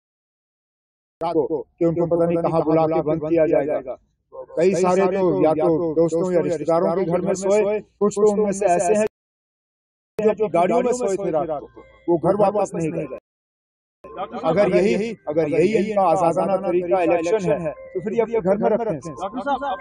हुए रात को कि उनको पता नहीं कहाँ बुला के बंद किया जाएगा कई सारे तो या तो दोस्तों या रिश्तेदारों के घर में सोए कुछ तो उनमें से ऐसे हैं जो अपनी गाड़ियों में सोए थे रात को वो घर वापस नहीं गए अगर यही अगर यही इनका आज़ादाना तरीका इलेक्शन है तो फिर ये अपने घर में रखें इसको डॉक्टर साहब